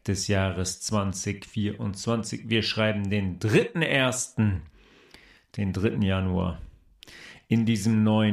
des Jahres 2024. Wir schreiben den 3.1., den 3. Januar in diesem neuen